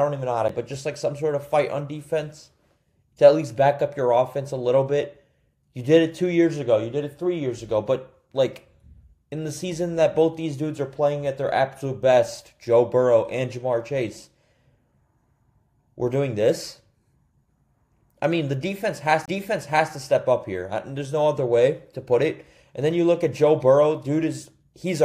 don't even know how to it, but just like some sort of fight on defense to at least back up your offense a little bit. You did it two years ago. You did it three years ago. But like in the season that both these dudes are playing at their absolute best, Joe Burrow and Ja'Marr Chase, we're doing this. I mean, the defense has to step up here. There's no other way to put it. And then you look at Joe Burrow, dude is he's